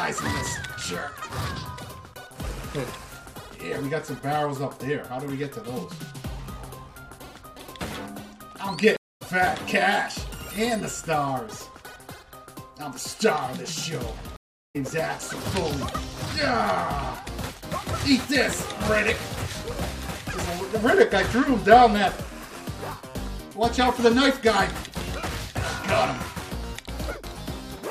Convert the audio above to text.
this jerk. Yeah, we got some barrels up there. How do we get to those? I'm getting fat cash and the stars. I'm the star of this show. name's Axel Foley. Yeah! Eat this, Riddick! Riddick, I threw him down that. Watch out for the knife guy. Got him.